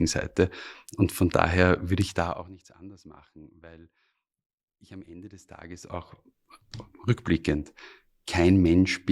Seite. Und von daher würde ich da auch nichts anders machen, weil ich am Ende des Tages auch rückblickend kein Mensch